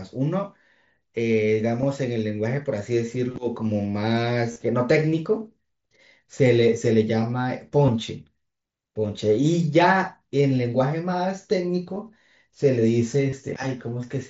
Uno, eh, digamos, en el lenguaje, por así decirlo, como más que no técnico. se le, se le llama ponche, ponche. Y ya en lenguaje más técnico se le dice este, ay, ¿cómo es que se